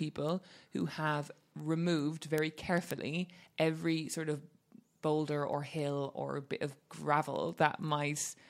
people who have removed very carefully every sort of boulder or hill or bit of gravel that might